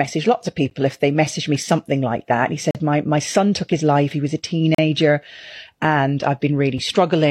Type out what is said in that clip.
message lots of people if they message me something like that. he said, my, my son took his life. He was a teenager and I've been really struggling